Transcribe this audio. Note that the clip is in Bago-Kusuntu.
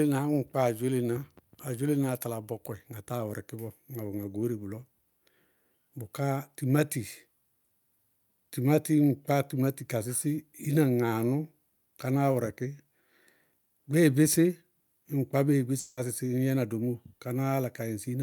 ñŋ kpá adzólená, adzólenáá talá bɔkɔɩ ŋá táa wɛrɛkɩ bɔɔ, ŋá wɛ ŋá goóre bʋlɔ. Bʋká timáti, timáti ñŋ kpá timáti ka sɩsɩ, ina ŋaanʋ, kánáá wɛrɛkɩ. Béebésé ñŋ kpá béebésé sɩsɩ ŋñ yɛná domóo, kánáá yála kayɛ ŋsɩ ina